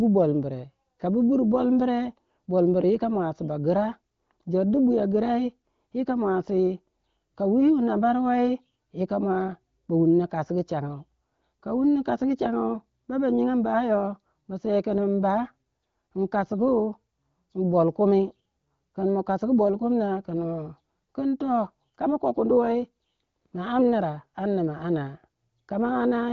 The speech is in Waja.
bu bolbire ka bu bur bolbire, bolbire yika muasi ba gira. Jor di buya girai yika muasi ka wiwu nambaruwei yika mua ba wunno kasugu changau ka wunni kasuga changau ba ba nyinga bayo ba se kin imba in kasugu bol kumi, kin ma kasugu bol kumi na kin ong. Kin toh kama ko kundi wei ma amna da ma anna, ka ma annai.